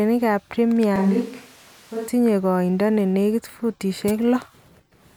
Urerenikap Premier league kotinye koindo ne nekit futishek lo